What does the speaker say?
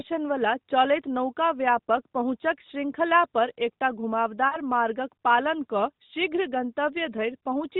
वला चलैत नौका व्यापक पहुँचक शृंखला पर एकटा घुमावदार मार्गक पालन कऽ शीघ्र गन्तव्य धरि पहुँचि